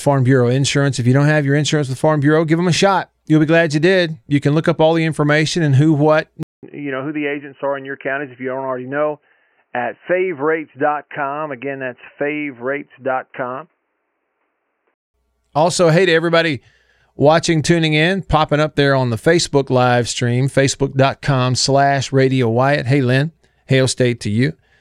Farm Bureau Insurance. If you don't have your insurance with Farm Bureau, give them a shot. You'll be glad you did. You can look up all the information and who, what, and you know who the agents are in your counties if you don't already know at favrates.com. Again, that's favrates.com. Also, hey to everybody watching, tuning in, popping up there on the Facebook live stream, facebook.com slash Radio Wyatt. Hey, Lynn, Hail State to you.